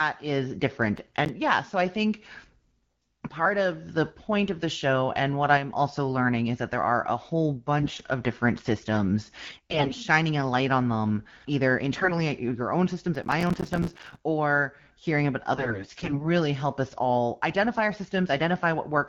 that is different. And yeah, so I think part of the point of the show and what I'm also learning is that there are a whole bunch of different systems and shining a light on them, either internally at your own systems, at my own systems, or hearing about others can really help us all identify our systems, identify what works,